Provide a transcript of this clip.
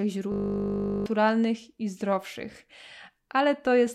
źródeł, naturalnych i zdrowszych. Ale to jest